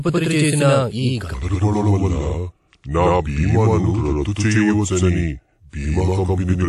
ఆసుపత్రి చేసిన ఈ గందరగోళం వల్ల, నా బీమాను రద్దు చేయవచ్చని బీమా కంపెనీ